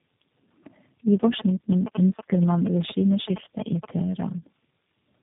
I Washington ønsker man regimeskifte i Teheran.